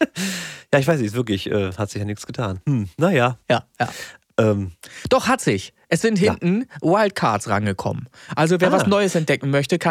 ja, ich weiß nicht, wirklich, äh, hat sich ja nichts getan. Hm, naja. Ja, ja. Ähm, Doch, hat sich. Es sind hinten ja. Wildcards rangekommen. Also, wer ah. was Neues entdecken möchte, kann